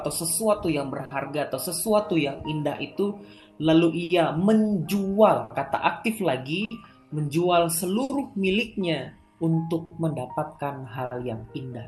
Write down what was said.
atau sesuatu yang berharga atau sesuatu yang indah itu lalu ia menjual kata aktif lagi menjual seluruh miliknya untuk mendapatkan hal yang indah